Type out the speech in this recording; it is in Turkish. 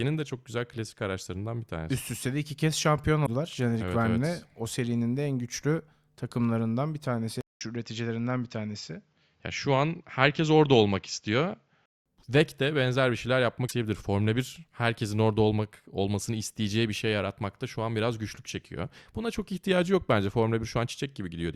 de çok güzel klasik araçlarından bir tanesi. Üst üste de iki kez şampiyon oldular jenerik evet, Verne'le. Evet. O serinin de en güçlü takımlarından bir tanesi, en güçlü üreticilerinden bir tanesi. Ya şu an herkes orada olmak istiyor Vek de benzer bir şeyler yapmak isteyebilir. Formula 1 herkesin orada olmak olmasını isteyeceği bir şey yaratmakta şu an biraz güçlük çekiyor. Buna çok ihtiyacı yok bence. Formula 1 şu an çiçek gibi gidiyor